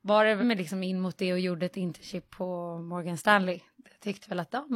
var det mig liksom in mot det och gjorde ett internship på Morgan Stanley. Jag tyckte väl att ja,